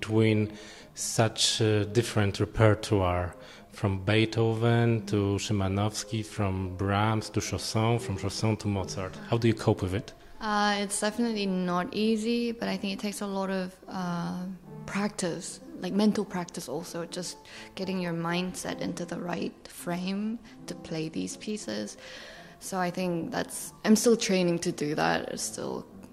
between such different repertoire? From Beethoven to Szymanowski, from Brahms to Chausson, from Chausson to Mozart. How do you cope with it? Uh, it's definitely not easy, but I think it takes a lot of uh, practice, like mental practice also, just getting your mindset into the right frame to play these pieces. So I think that's, I'm still training to do that, I'm still